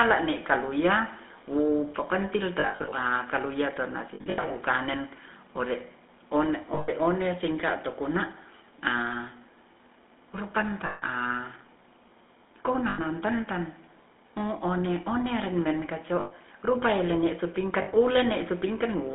ne kaluya wu papan tinta soa nasi ja o kanen ore one singka to kona rupanta a konanam tantan o one-one renen kaco rupaele su pingkan ule ne supingkan wo